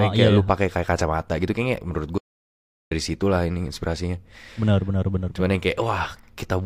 yang oh, kayak iya, lu iya. pakai kayak kacamata gitu kayaknya menurut gue dari situlah ini inspirasinya benar benar benar cuman yang kayak wah kita